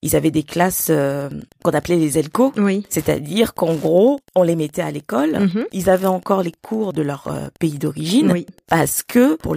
ils avaient des classes euh, qu'on appelait les elco, c'est-à-dire qu'en gros, on les mettait à l'école, mm-hmm. ils avaient encore les cours de leur euh, pays d'origine, oui parce que pour